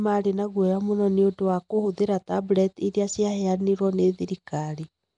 marĩ na guoya mũno nĩ ũndũ wa kũhũthĩra tableti iria ciaheanirũo nĩ thirikari.